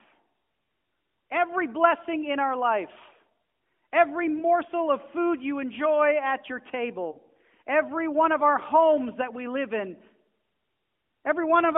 every blessing in our life, every morsel of food you enjoy at your table, every one of our homes that we live in, every one of